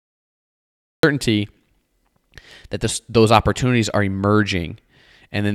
precise uncertainty that this, those opportunities are emerging and then